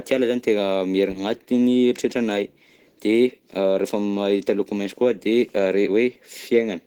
atiala zany tegna miherigna agnatiny eritreritranahy, de rehefa mahita loko maiso koa de le hoe fiaignana,